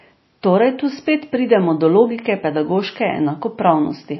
Torej tu spet pridemo do logike pedagoške enakopravnosti.